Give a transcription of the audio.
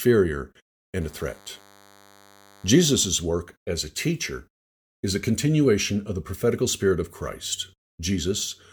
inferior, and a threat. Jesus' work as a teacher is a continuation of the prophetical spirit of Christ. Jesus,